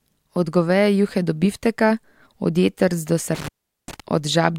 Od goveje juhe do bifteka, od jetrc do od žab